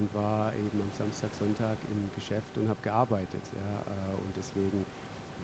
und war eben am Samstag, Sonntag im Geschäft und habe gearbeitet. Ja, äh, und deswegen